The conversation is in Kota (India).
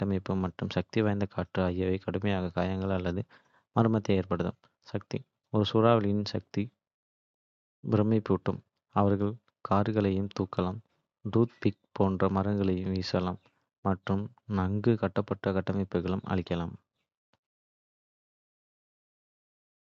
கட்டமைப்புகள் மற்றும் சக்திவாய்ந்த காற்று. ஆகியவை கடுமையான காயங்கள் அல்லது மரணத்தை ஏற்படுத்தும். சக்தி ஒரு சூறாவளியின் சுத்த சக்தி பிரமிப்பூட்டுகிறது. அவர்கள் கார்களைத் தூக்கலாம், டூத்பிக் போன்ற மரங்களை வீசலாம் மற்றும் நன்கு கட்டப்பட்ட கட்டமைப்புகளை அழிக்கலாம்.